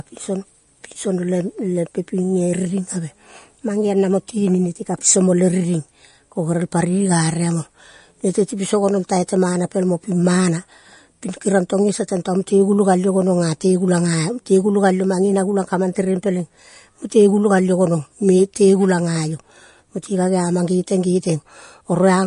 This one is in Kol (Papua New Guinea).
pinso no, pinso no le lempe pinge riringave. Mang geong namo tingting nete ka piso mo le rirng ko gerel pari igare amo. Nete ti piso genong tai te mana pelmo pimana. Ping keriong tong esa tenta mute gulo gal io gononga te gulang ngaio. Mute gulo gal io. Mange na gulang kamang tereng peleng mute gulo gal io gonorg mete gulong ngaio. Mute ka geamang geteng, geteng, geteng. Oro.